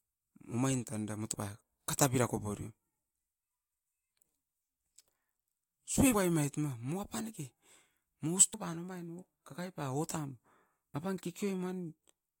motokoi, sikepeku kata pira koporio. Sue puemait mo apikan tan